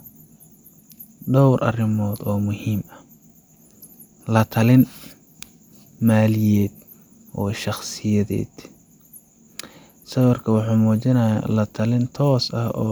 dhowr arrimood oo muhiim ah: La-talin Maaliyadeed oo Shakhsiyeed Sawirkan wuxuu muujinayaa la talin toos ah oo